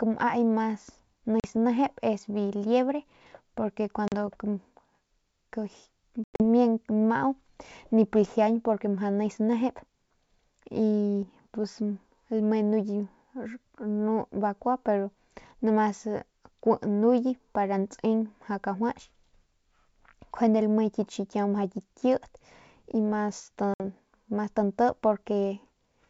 nmaay mas nis nejep es biu liebre porque kuando kamiang nmaau nip lajiañ porque mjau nis nejep y pus lame nuye rnu bakuap pero nomas kui nuye para ntseng mjau kajuach njuande lame kit xikiau mjau kit kit y mas ti nti porque